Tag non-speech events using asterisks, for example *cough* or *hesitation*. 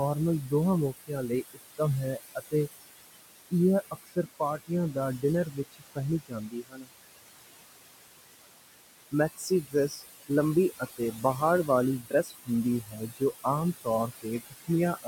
فارمل دوہاں موقعیاں لئی اُتم ہے۔ اتے ایہ اکثر پارٹیاں تے ڈنر وچ پہنی جاندی ہن۔ *hesitation* میکسی ڈریس لمبی اتے اکثر اَنکل ہائی ڈریس ہوندی ہے۔ جو عام طور اتے ٹکنیاں